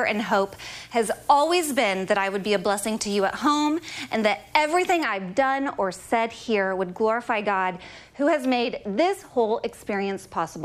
and hope has always been that I would be a blessing to you at home, and that everything I've done or said here would glorify God, who has made this whole experience possible.